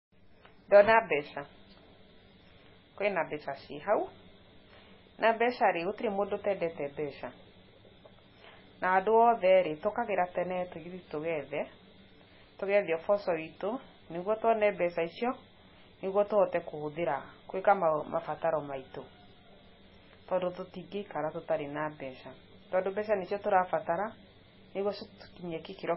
Ndona mbeca, kwĩna mbeca ciĩ hau na mbeca rĩ gũtirĩ mũndũ ũtendete mbeca na andũ othe rĩ tũkagĩra tene tũthiĩ tũgethe, tũgethe ũboco witũ nĩguo twone mbeca icio nĩguo tũhote kũhũthĩra gwĩka mabataro maitũ, tondũ tũtingĩikara tũtarĩ na mbeca, tondũ mbeca nĩcio tũrabatara nĩguo citũkinyie gĩkĩro